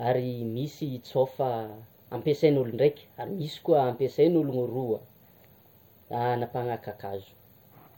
misy tsôfa ampisain'olo ndraiky, ary misy koa ampiasain'olona roa, hanapahana kakazo.